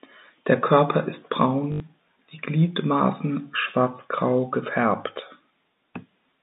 Der Körper ist braun, die Gliedmaßen schwarzgrau gefärbt.